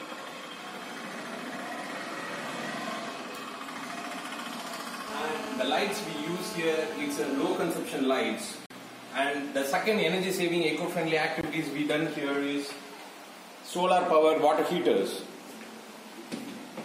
the lights we use here, it's a low consumption lights. And the second energy saving eco-friendly activities we done here is solar powered water heaters.